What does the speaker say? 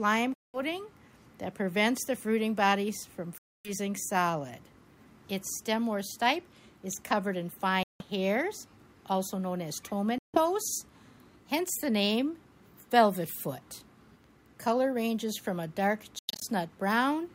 slime coating, that prevents the fruiting bodies from freezing solid. Its stem or stipe is covered in fine hairs, also known as tomentose; hence the name velvet foot. Color ranges from a dark chestnut brown